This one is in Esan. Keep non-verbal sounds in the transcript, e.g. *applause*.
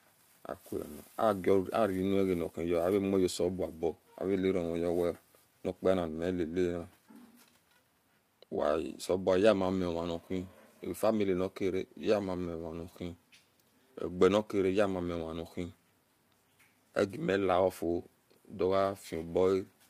akura *hesitation* aru ugenihiyo avamuge use bua boa elaramoyi wean okpi kpa nnimilele na bua yamami omanihr e family ni kara yamame omanohi ogeanika re ya mami omanahi eygi miliofuo da afioboa